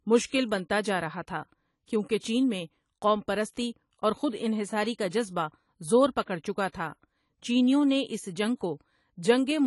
مشکل بنتا جارہا تھا کیونکہ چین میں قوم پرستی اور خود انحصاری کا جذبہ زور پکڑ چکا تھا چینیوں نے اس جنگ کو جنگ